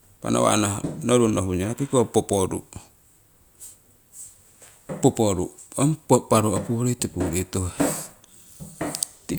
imapa noru nohuinyana tiko poporu', poporu' ong paru opuritipuri tuhah tii